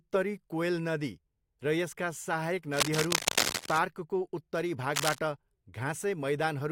उत्तरी कोएल नदी र यसका सहायक नदीहरू पार्कको उत्तरी भागबाट घाँसे मैदानहरू